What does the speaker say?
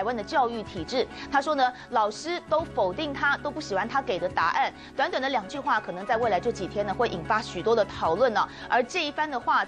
湾的教育体制。他说呢，老师都否定他，都不喜欢他给的答案。短短的两句话，可能在未来这几天呢，会引发许多的讨论呢。而这一番的话